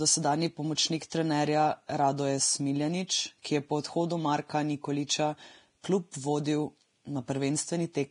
dosedanji pomočnik trenerja Radoje Smiljanić, ki je po odhodu Marka Nikolića klub vodil na prvenstveni